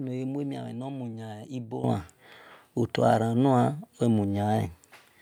nor nue miamhen yan ibolan to gha ranua oghi